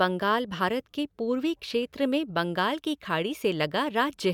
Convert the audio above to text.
बंगाल भारत के पूर्वी क्षेत्र में बंगाल की खाड़ी से लगा राज्य